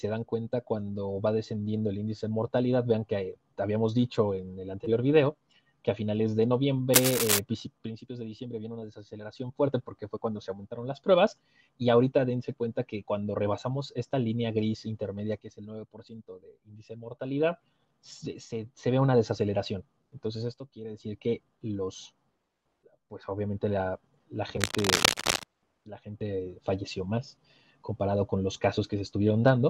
se dan cuenta, cuando va descendiendo el índice de mortalidad, vean que eh, habíamos dicho en el anterior video que a finales de noviembre, eh, principios de diciembre, viene una desaceleración fuerte porque fue cuando se aumentaron las pruebas. Y ahorita dense cuenta que cuando rebasamos esta línea gris intermedia, que es el 9% de índice de mortalidad, se ve una desaceleración. Entonces esto quiere decir que los, pues obviamente la, la gente, la gente falleció más comparado con los casos que se estuvieron dando.